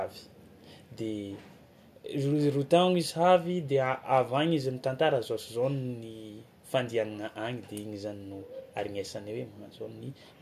havy de ro- roa tagno izy havy de a- avy agny izy mitantara zao sy zao ny fandianagna agny de igny zany no aregnesanay hoe magnano zao ny